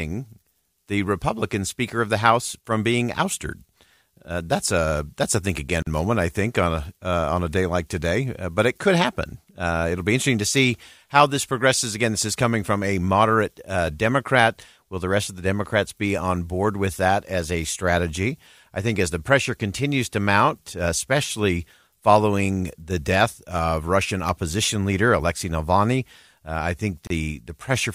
the Republican Speaker of the House from being ousted. Uh, that's a that's a think again moment, I think, on a uh, on a day like today. Uh, but it could happen. Uh, it'll be interesting to see how this progresses. Again, this is coming from a moderate Democrat. Will the rest of the Democrats be on board with that as a strategy? I think as the pressure continues to mount, especially following the death of Russian opposition leader Alexei Navalny. Uh, I think the, the pressure